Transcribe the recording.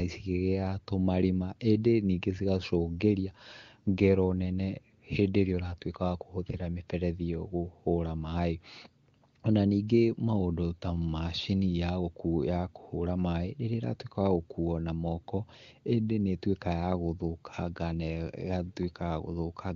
ikĩgĩaga tũmarĩma, ĩndĩ ningĩ cigacũngĩrĩria ngero nene hĩndĩ ĩrĩa ũratuĩka wa kũhũthĩra mĩberethi ĩyo kũhũra maĩ. Na nĩngĩ maũndũ ta macini cia kũhũra maĩ, ĩrĩa ĩratuĩka ya gũkuwo na moko, indĩ nĩ ĩtuĩkaga ya gũthũkanga